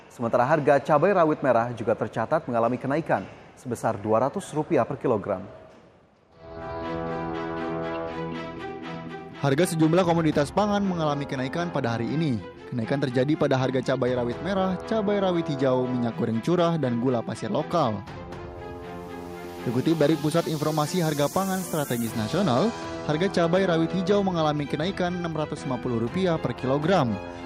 Sementara harga cabai rawit merah juga tercatat mengalami kenaikan sebesar Rp200 per kilogram. Harga sejumlah komoditas pangan mengalami kenaikan pada hari ini, Kenaikan terjadi pada harga cabai rawit merah, cabai rawit hijau, minyak goreng curah, dan gula pasir lokal. Dikutip dari Pusat Informasi Harga Pangan Strategis Nasional, harga cabai rawit hijau mengalami kenaikan Rp650 per kilogram